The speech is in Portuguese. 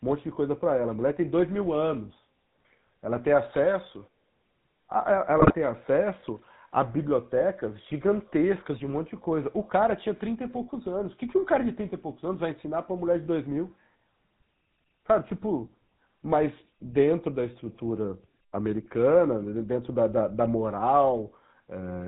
um monte de coisa pra ela. A mulher tem dois mil anos. Ela tem acesso. a- a- ela tem acesso a bibliotecas gigantescas de um monte de coisa. O cara tinha 30 e poucos anos. O que que um cara de 30 e poucos anos vai ensinar pra uma mulher de dois mil? Cara, tipo, mas dentro da estrutura americana, né, dentro da, da, da moral